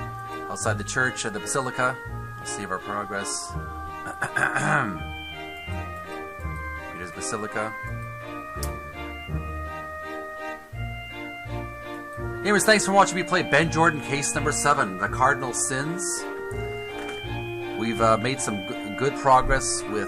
outside the church of the Basilica. We'll see if our progress. Peter's Basilica. Anyways, thanks for watching me play Ben Jordan case number 7, The Cardinal Sins. We've uh, made some good progress with